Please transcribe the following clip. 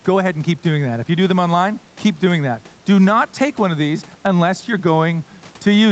go ahead and keep doing that. If you do them online, keep doing that. Do not take one of these unless you're going to use